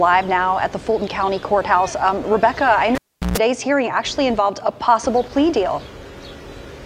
live now at the Fulton County Courthouse. Um, Rebecca, I today's hearing actually involved a possible plea deal.